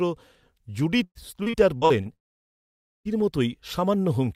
Judith Sluiter বলেন, মতোই, সামান্য হুমকি।"